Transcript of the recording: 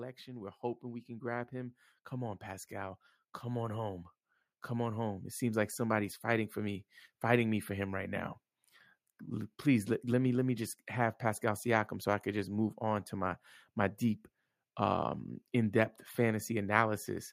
collection. We're hoping we can grab him. Come on, Pascal. Come on home. Come on home. It seems like somebody's fighting for me, fighting me for him right now please let, let me let me just have Pascal Siakam so I could just move on to my my deep um in-depth fantasy analysis